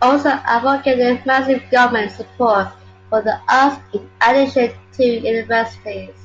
also advocated massive government support for the arts, in addition to universities.